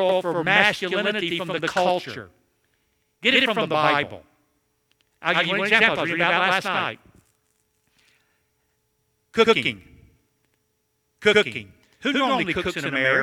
for masculinity from the culture, get it from the Bible. I'll give you one example I was reading about last night cooking. Cooking. Who normally cooks in a marriage?